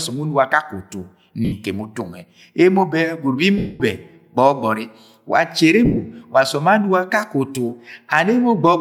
ọsọm wẹunugo akakẹ utu, nni nkẹmi utu nwẹ. Emo bẹ gwud bẹ nbo bẹ gbọgbọri awa achẹrẹ emo wa asọm wa anugo akakẹ utu, ana emo gbọgbọri